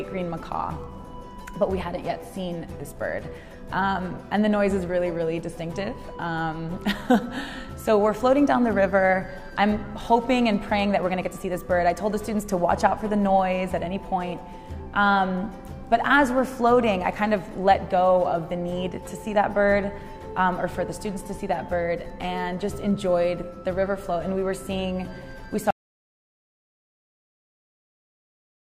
green macaw but we hadn't yet seen this bird. Um, and the noise is really, really distinctive. Um, so we're floating down the river. I'm hoping and praying that we're gonna get to see this bird. I told the students to watch out for the noise at any point. Um, but as we're floating, I kind of let go of the need to see that bird um, or for the students to see that bird and just enjoyed the river float. And we were seeing, we saw